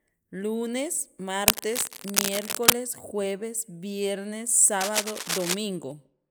lunes, martes, miércoles, jueves, viernes, sábado, domingo